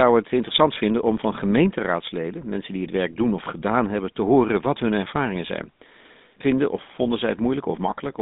zou het interessant vinden om van gemeenteraadsleden, mensen die het werk doen of gedaan hebben, te horen wat hun ervaringen zijn. Vinden of vonden zij het moeilijk of makkelijk